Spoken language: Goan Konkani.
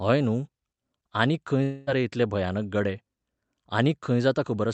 हय न्हूं, आनीक खंय रे इतले भयानक गडे! आनीक खंय जाता खबर